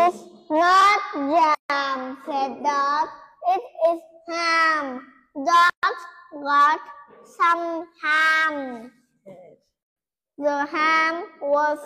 not jam, said dog. It is ham. Dog got some ham. Good. The ham was